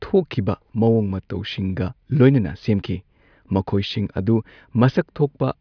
ꯊꯣꯛꯈꯤꯕ ꯃꯑꯣꯡ ꯃꯇꯧꯁꯤꯡꯒ ꯂꯣꯏꯅꯅ ꯁꯦꯝꯈꯤ, ꯃꯈꯣꯏꯁꯤꯡ ꯑꯗꯨ ꯃꯁꯛ ꯊꯣꯛꯄ